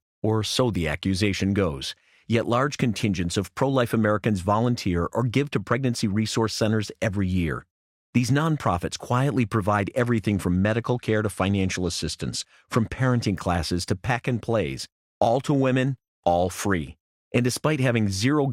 or so the accusation goes. Yet large contingents of pro life Americans volunteer or give to pregnancy resource centers every year. These nonprofits quietly provide everything from medical care to financial assistance, from parenting classes to pack and plays, all to women, all free. And despite having zero